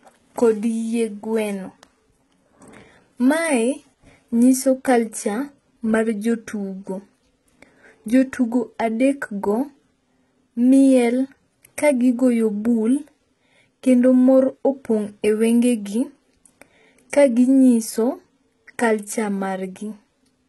kod yie gweno. Mae nyiso culture mar jo tugo. Jotugo adek go miel kagigoyo bul kendo mor opong' e wenge gi kaginyiso culture mar gi.